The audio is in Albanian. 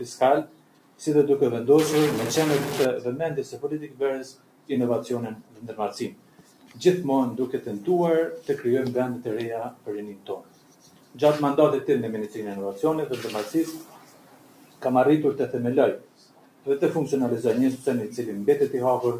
makrofiskal, si dhe duke vendosur në qenër të vëmendis e politikë bërës inovacionin dhe nërmarcim, gjithmonë duke të nduar të kryojnë vendet të reja për rinim tonë. Gjatë mandatit të në Ministrinë Inovacionit dhe Ndërmarsis, kam arritur të themeloj dhe të funksionalizoj një sëmi cili mbetet i hapur